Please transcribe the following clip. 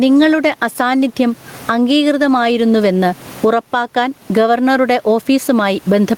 നിങ്ങളുടെ അസാന്നിധ്യം അംഗീകൃതമായിരുന്നുവെന്ന് ഉറപ്പാക്കാൻ ഗവർണറുടെ ഓഫീസുമായി